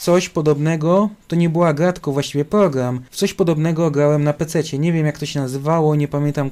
coś podobnego, to nie była gra, tylko właściwie program, w coś podobnego grałem na PC. Nie wiem jak to się nazywało, nie pamiętam